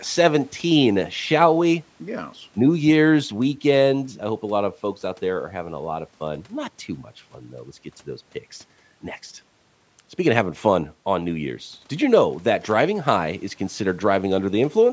17, shall we? Yes. New Year's weekend. I hope a lot of folks out there are having a lot of fun. Not too much fun, though. Let's get to those picks next. Speaking of having fun on New Year's, did you know that driving high is considered driving under the influence?